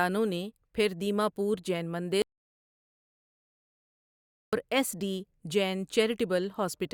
نے پھر دیما پور جین مندر، اور S D Jain charitable hospital